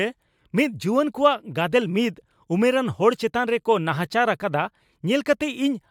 ᱢᱤᱫ ᱡᱩᱣᱟᱹᱱ ᱠᱚᱣᱟᱜ ᱠᱟᱫᱮᱞ ᱢᱤᱫ ᱩᱢᱮᱨᱟᱱ ᱦᱚᱲ ᱪᱮᱛᱟᱱ ᱨᱮ ᱠᱚ ᱱᱟᱦᱟᱪᱟᱨ ᱟᱠᱟᱫᱟ ᱧᱮᱞ ᱠᱟᱛᱮ ᱤᱧ